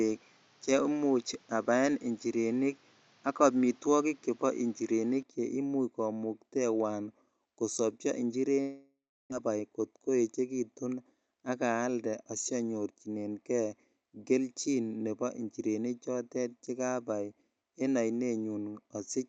beek chemuch abaen njirenik ak amitwokik chebo njirenik cheimuch komuktewan kosobcho njirenik kot koechekitun ak aalde asionyorchineng'e kelchin nebo njirenik chotet che kabaai en oinenyun asich